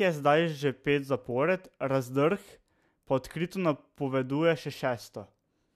je zdaj že pet zapored, Razdrh pa odkrito napoveduje še šesto.